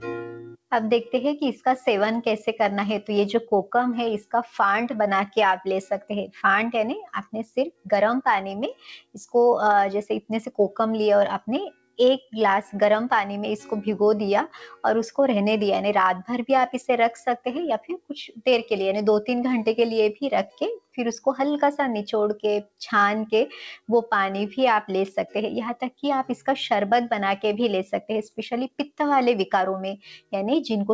अब देखते हैं कि इसका सेवन कैसे करना है तो ये जो कोकम है इसका फांट बना के आप ले सकते हैं फांट यानी आपने सिर्फ गर्म पानी में इसको जैसे इतने से कोकम लिया और आपने एक ग्लास गर्म पानी में इसको भिगो दिया और उसको रहने दिया यानी रात भर भी आप इसे रख सकते हैं या फिर कुछ देर के लिए यानी दो तीन घंटे के लिए भी रख के फिर उसको हल्का सा निचोड़ के छान के वो पानी भी आप ले सकते हैं यहाँ तक कि आप इसका शरबत बना के भी ले सकते हैं स्पेशली पित्त वाले विकारों में यानी जिनको